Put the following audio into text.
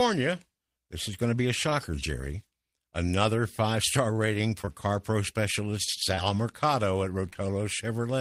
this is going to be a shocker, Jerry. Another five star rating for car pro specialist Sal Mercado at Rotolo Chevrolet